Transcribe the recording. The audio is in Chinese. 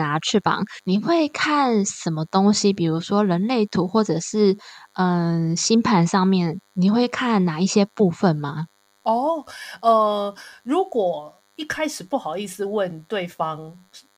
啊，翅膀，你会看什么东西？比如说人类图，或者是嗯，星盘上面，你会看哪一些部分吗？哦，呃，如果一开始不好意思问对方。